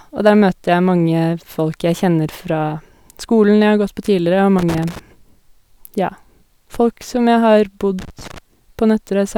Og der møter jeg mange folk jeg kjenner fra skolen jeg har gått på tidligere og mange, ja, folk som jeg har bodd på Nøtterøy sammen